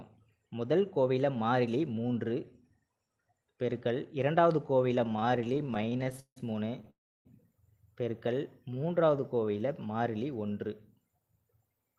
முதல் கோவையில் மாறிலி மூன்று பெருக்கல் இரண்டாவது கோவையில் மாறிலி மைனஸ் மூணு பெருக்கள் மூன்றாவது கோவையில் மாறிலி ஒன்று